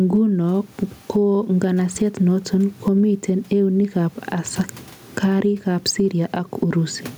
nguno ko nganaset noton komiten eunek ab asikarik ab Syria ak Urusi